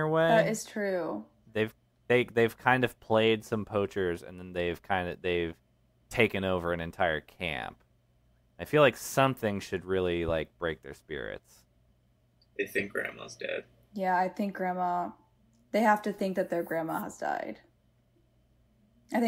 way. That is true. They've they they've kind of played some poachers and then they've kind of they've taken over an entire camp. I feel like something should really like break their spirits. They think grandma's dead. Yeah, I think grandma they have to think that their grandma has died. I think